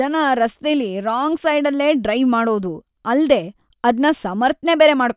ಜನ ರಸ್ತೆಲಿ ರಾಂಗ್‌ ಸೈಡಲ್ಲ್ ಡ್ರೈವ್‌ ಮಾಡೋದೂ ಅಲ್ದೇ ಅದ್ನ ಸಮರ್ಥ್ನೆ ಬೇರೆ